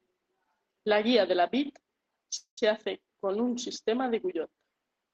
La guía de la vid se hace con un sistema de Guyot.